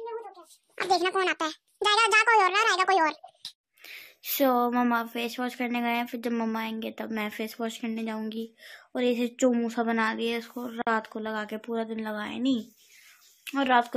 देखना कौन आता है जाएगा जा कोई और ना आएगा कोई और सो so, मम्मा फेस वॉश करने गए हैं फिर जब मम्मा आएंगे तब मैं फेस वॉश करने जाऊंगी और ऐसे चोमूसा बना दिया इसको रात को लगा के पूरा दिन लगाए नहीं और रात को